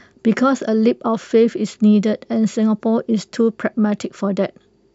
because A leap of faith is needed and Singapore is too pragmatic for that